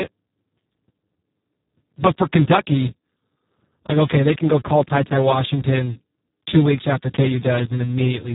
it. But for Kentucky, like, okay, they can go call Ty Ty Washington two weeks after KU does and immediately